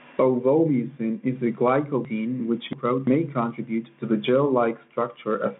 Ovomucin is a glycoprotein which may contribute to the gel-like structure of